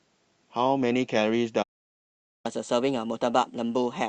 How Many Calories Does A Serving of Murtabak Lembu Have